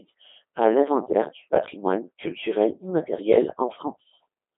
à l'Inventaire du patrimoine culturel immatériel en France.